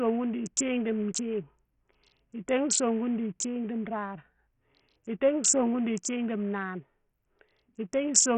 sogoune di thine di thine, itaghi sogoune di thine di rare, itaghi sogoune di thine di nane, itaghi